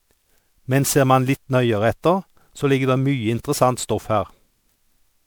Men ser man litt nøyere etter, så ligger det mye interessant stoff her.